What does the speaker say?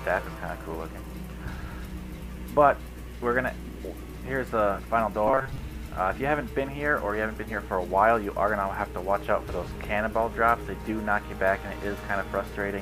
staff, is kind of cool looking. But we're gonna, here's the final door. Uh, if you haven't been here, or you haven't been here for a while, you are going to have to watch out for those cannonball drops. They do knock you back, and it is kind of frustrating